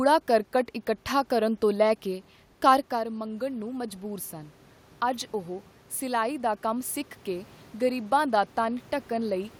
ਕੂੜਾ ਕਰਕਟ ਇਕੱਠਾ ਕਰਨ ਤੋਂ ਲੈ ਕੇ ਘਰ ਘਰ ਮੰਗਣ ਨੂੰ ਮਜਬੂਰ ਸਨ ਅੱਜ ਉਹ ਸਿਲਾਈ ਦਾ ਕੰਮ ਸਿੱਖ ਕੇ ਗਰੀਬਾਂ ਦਾ ਤਨ ਢਕਣ ਲਈ